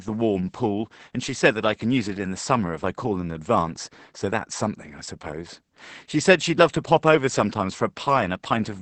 the warm pool, and she said that I can use it in the summer if I call in advance, so that's something, I suppose. She said she'd love to pop over sometimes for a pie and a pint of